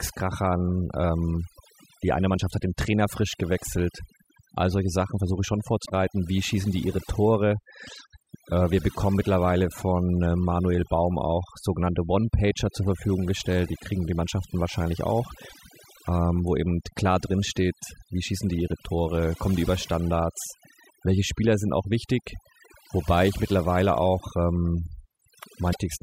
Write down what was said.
Abstiegskrachern, ähm, die eine Mannschaft hat den Trainer frisch gewechselt. All solche Sachen versuche ich schon vorzubereiten. Wie schießen die ihre Tore? Äh, wir bekommen mittlerweile von äh, Manuel Baum auch sogenannte One-Pager zur Verfügung gestellt. Die kriegen die Mannschaften wahrscheinlich auch, ähm, wo eben klar drin steht, wie schießen die ihre Tore, kommen die über Standards, welche Spieler sind auch wichtig. Wobei ich mittlerweile auch ähm, meine wichtigsten